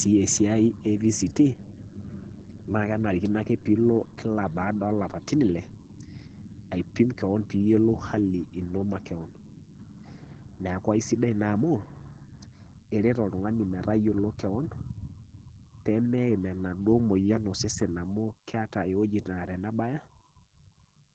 si esiai e VCT naa kenarikino ake piilo kila baada oo lapaitin Ile, aipim kewon pee iyiolou hali ino makewon. Neeku aisidai naa amu, eret oltungani metayiolo kewon pee meeyim enaduo moyian osesen amu keeta ewoji naa tenebaya,